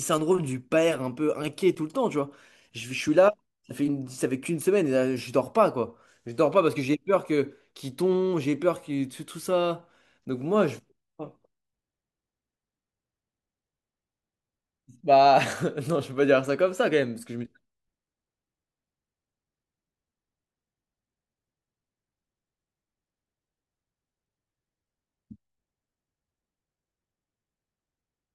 syndrome du père un peu inquiet tout le temps, tu vois. Je, je suis là, ça fait, une, ça fait qu'une semaine et là, je dors pas, quoi. Je dors pas parce que j'ai peur que qu'il tombe, j'ai peur que tout, tout ça. Donc moi, je... Bah, non, je peux pas dire ça comme ça quand même, parce que je me...